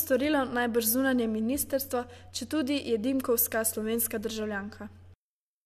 storilo najbrž zunanje ministrstvo, četudi je Dimkovska slovenska državljanka.